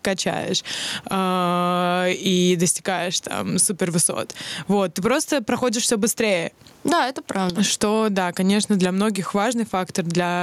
качаешь э, и достигаешь там супер высот, Вот, ты просто проходишь все быстрее. Да, это правда. Что, да, конечно, для многих важный фактор, для